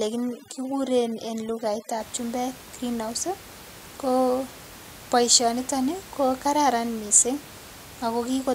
kikuren en lughaitab vhumbet greenhouse boishoniton nii ko kararan missing ako kit